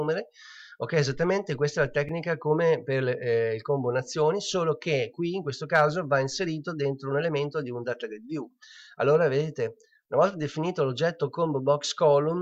numere. Ok, esattamente, questa è la tecnica come per eh, il combo nazioni, solo che qui in questo caso va inserito dentro un elemento di un data grid view. Allora vedete, una volta definito l'oggetto combo box column,